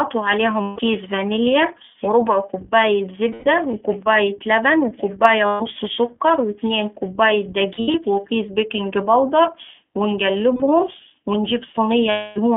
وعليهم كيس فانيليا وربع كوباية زبدة وكوباية لبن وكوباية ونص سكر واتنين كوباية دقيق وكيس بيكنج بودر ونقلبهم، ونجيب صينية مدهونة